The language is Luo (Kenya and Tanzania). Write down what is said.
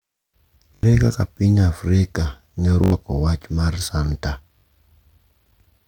Ere kaka piny Afrika ne orwako wach mar Santa?